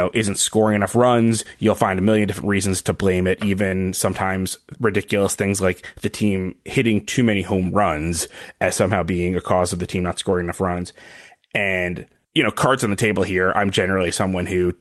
know isn't scoring enough runs you'll find a million different reasons to blame it even sometimes ridiculous things like the team hitting too many home runs as somehow being a cause of the team not scoring enough runs and you know cards on the table here i'm generally someone who